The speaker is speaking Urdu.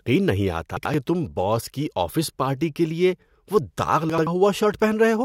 یقین نہیں آتا کہ تم باس کی آفس پارٹی کے لیے وہ داغ لگا ہوا شرٹ پہن رہے ہو۔